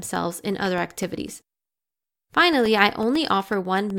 themselves in other activities. Finally, I only offer one